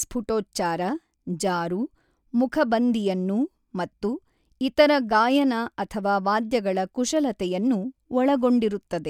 ಸ್ಫುಟೋಚ್ಚಾರ, ಜಾರು, ಮುಖಬಂದಿಯನ್ನು ಮತ್ತು ಇತರ ಗಾಯನ ಅಥವಾ ವಾದ್ಯಗಳ ಕುಶಲತೆಯನ್ನು ಒಳಗೊಂಡಿರುತ್ತದೆ.